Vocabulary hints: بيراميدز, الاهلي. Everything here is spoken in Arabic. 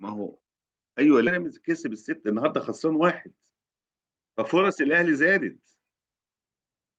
ما هو ايوه لو بيراميدز كسب الست النهارده خسران واحد ففرص الاهلي زادت